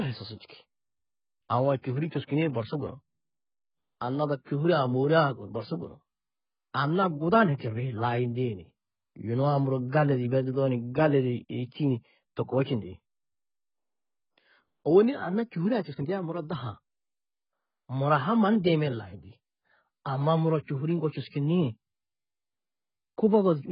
sohi tusu čîki, aũ a čôhuri čusčinĩ borsu gunú, anna ada čôhure-ã môoreã borsu gunú, anna guda ni čirri hi layindi ni yunu a muro gali di yibedudo ni gali di čî ni to koo čindi, ôwonni anna čôhure-ã čusčindiã mura daha mura ha mannu deiman layindi, amma muro čôhuri-ĩ ŋgo čusčinĩ kubogo di